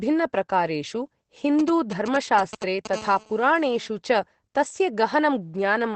विभिन्नप्रकारेषु, हिन्दू धर्मशास्त्रे तथा पुराणेषु च तस्य गहनं ज्ञानम्